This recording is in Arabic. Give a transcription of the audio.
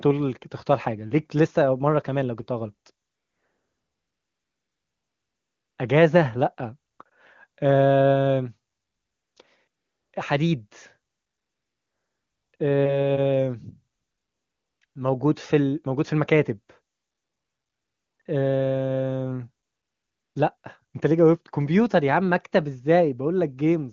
تقول تختار حاجة ليك لسه مرة كمان لو جبتها غلط اجازة لا آه حديد آه موجود في ال... موجود في المكاتب آه، لا انت ليه جاوبت كمبيوتر يا عم مكتب ازاي بقول لك جيمز